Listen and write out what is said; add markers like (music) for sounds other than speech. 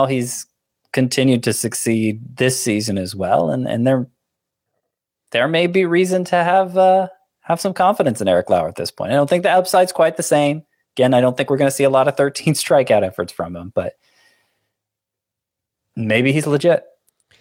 he's continued to succeed this season as well. And and there there may be reason to have uh, have some confidence in Eric Lauer at this point. I don't think the upside's quite the same. Again, I don't think we're going to see a lot of 13 (laughs) strikeout efforts from him, but maybe he's legit.